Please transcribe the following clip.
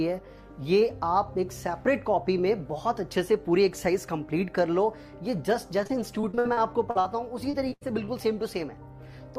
है ये आप एक सेपरेट कॉपी में बहुत अच्छे से पूरी एक्सरसाइज कंप्लीट कर लो ये जस्ट जैसे इंस्टीट्यूट में मैं आपको पढ़ाता हूँ उसी तरीके से बिल्कुल सेम टू सेम है तो